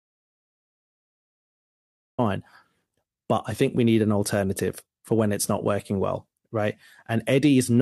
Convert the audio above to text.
fine. But I think we need an alternative for when it's not working well right? And Eddie is